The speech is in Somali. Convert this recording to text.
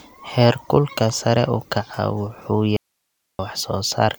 Heerkulka sare u kaca wuxuu wax soo saarka